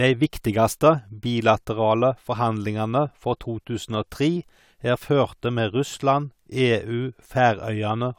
Dei viktigaste bilaterale forhandlingane for 2003 er førte med Russland, EU, Færøyane